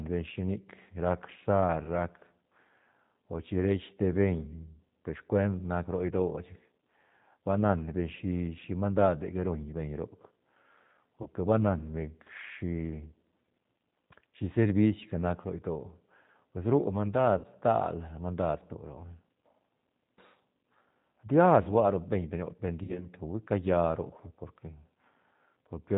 beñ shinic rac rsar rac o chin reit te beñ pe scuent nac ro idoö chic ba nan beñ shi- shi mandadega ruñ beñ roc por que ba nan beñ shi servis ga nac ro idoö pues ru mandad stal mandad nu roc vay, diar sua ro beñ be roc pendient hui calla roc porque- porque